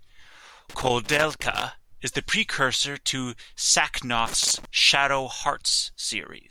"Koudelka" is the precursor to Sacnoth's "Shadow Hearts" series.